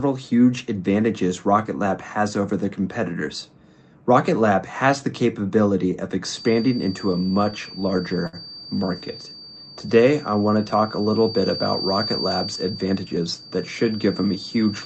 huge advantages Rocket Lab has over their competitors. Rocket Lab has the capability of expanding into a much larger market. Today, I want to talk a little bit about Rocket Lab's advantages that should give them a huge lead